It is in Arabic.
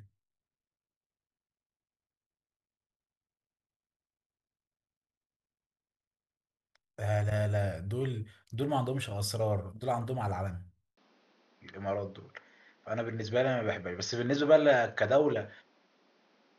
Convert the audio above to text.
لا لا لا دول دول ما عندهمش اسرار دول عندهم على العلن الامارات دول فانا بالنسبه لي أنا ما بحبهاش بس بالنسبه بقى ل- كدوله